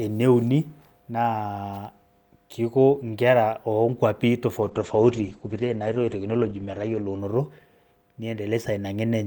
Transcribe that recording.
ene uni kiko nkera o nkuapi tofauti tofauti kupitia ina oitoi e teknoloji metayolounoto, ni endeleza ina ng'eno